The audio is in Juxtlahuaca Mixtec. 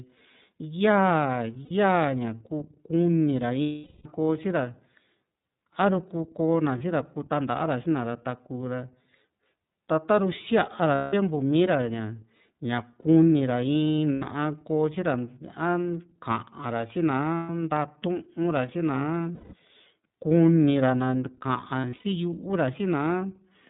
yaa yaa ña ku ku´ni ra in koosira a´ru kuu koona si´ra kuu tantara si´na ra taku ra ta taru sia´ra tiempu mi´ra ña ña kuni ra iin na´a koosi ra a ka´ara sina a ntaatuura sina a kuni ra na ka´a ra sii yuu ra si´na a